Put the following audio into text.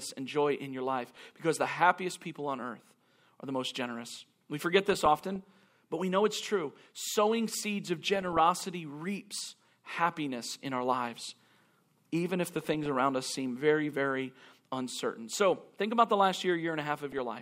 and joy in your life because the happiest people on earth are the most generous. We forget this often, but we know it's true. Sowing seeds of generosity reaps happiness in our lives even if the things around us seem very, very uncertain. So think about the last year, year and a half of your life.